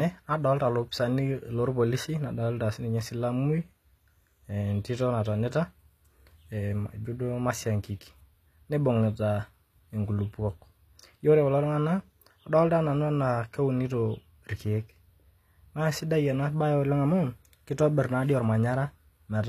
nadoolta ilopisani loorpolisi, nadoolta sininye esilamui, entito natonita ehm ijo duo masiankiki. Nibungita inkulupop, wore kulo tunganak, adoolta nanu enaa keunito irkiek. Naa sidai ena baye oleng' amu, kitobirr naadi olmanyara